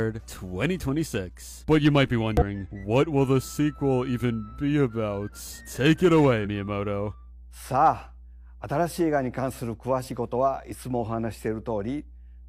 3rd, 2026. But you might be wondering, what will the sequel even be about? Take Take it away, Miyamoto. さあ、新しい映画に関する詳しいことはいつもお話している通り、